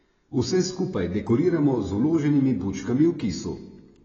Vse skupaj dekoriramo z vloženimi bučkami v kisu.